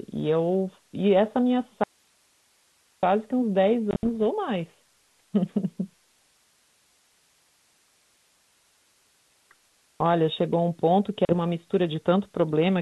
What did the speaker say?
E eu e essa minha saga quase que uns 10 anos ou mais. Olha, chegou um ponto que uma mistura de tanto problema